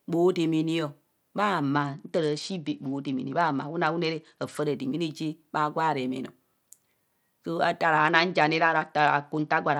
bho damaano maa maa nta ra shii bee bhe damdana maa maa awuno wuna re afaa radaamana je o bha ja remen ọ sii nta raa na je ani re